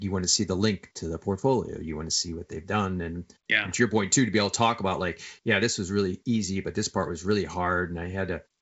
you want to see the link to the portfolio, you want to see what they've done. And, yeah. and to your point too, to be able to talk about like, yeah, this was really easy, but this part was really hard. And I had to